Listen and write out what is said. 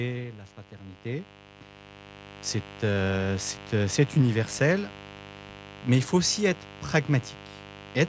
la fraternité. Euh, c'est universel, mais il faut aussi être pragmatique. Et être